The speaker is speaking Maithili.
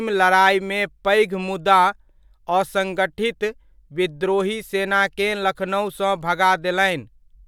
लड़ाइमे पैघ मुदा असङ्गठित विद्रोही सेनाकेँ लखनउसँ भगा देलनि।